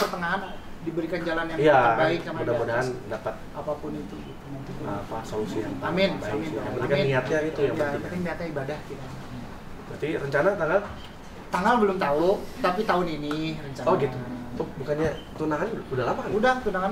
pertengahan diberikan jalan yang yeah, terbaik sama mudah-mudahan dapat apapun itu gitu, apa solusi yang amin baik. amin doain. yang penting kan niatnya itu ya, yang iya, penting yang penting niatnya ibadah kita gitu. berarti rencana tanggal tanggal belum tahu tapi tahun ini rencana oh gitu oh, bukannya tunangan udah lama kan? Udah, tunangan